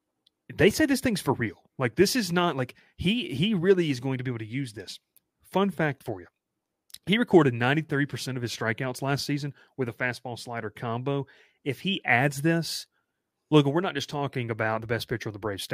They say this thing's for real. Like this is not like he he really is going to be able to use this. Fun fact for you: he recorded 93% of his strikeouts last season with a fastball slider combo. If he adds this, look, we're not just talking about the best pitcher on the Brave